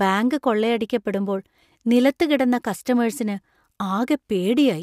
bank കൊള്ളയടിക്കപ്പെടുമ്പോൾ നിലത്തു കിടന്ന കസ്റ്റമേഴ്സിന് ആകെ പേടിയായി